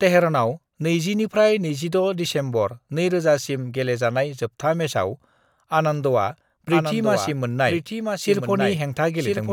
"तेहरानाव 20 निफ्राय 26 दिसंबर 2000 सिम गेलेजानाय जोबथा मेचआव आनन्दआ ब्रैथि मासि मोन्नाय शिरभनि हेंथा गेलेदोंमोन,